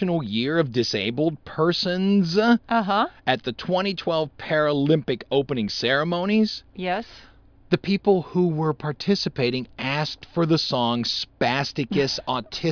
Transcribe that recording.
Year of Disabled Persons uh-huh. at the 2012 Paralympic opening ceremonies. Yes. The people who were participating asked for the song Spasticus